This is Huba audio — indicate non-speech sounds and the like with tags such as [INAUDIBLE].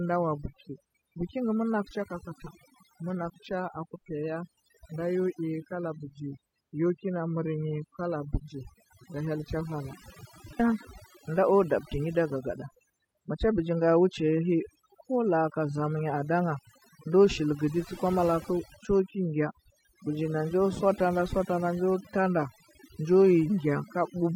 nda wa buki buki ngɚ monakɚu cha kakata manakɚu cha aku pya ya nda yo i kala bogi yo ki na mɚr nyi kala bɚgi ga hyel cha vala un [UNINTELLIGIBLE] nda o dabɚtɚ nyi da gagada ma cha begi ga wucha ya hɚ hya la. a ka zainya ada ngha ndo shili gɚdelsɚ kamalakɚu cho ki gya begi nda suatana njo tana njo nyi gyi ka ɓu